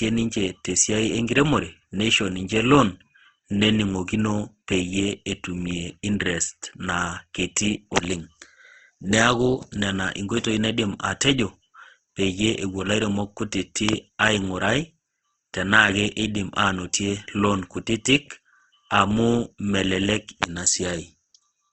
ninche te esiai enkiremore, neisho ninche loan nening'okino peyie etuumie interest na kiti oleng'. Neaku nena inkoitoi naidim atejo peyie ewuo ilairemok kutiiti aing'urai tanaake eidim ainotie loan kutitik a,mu melelek ina siai.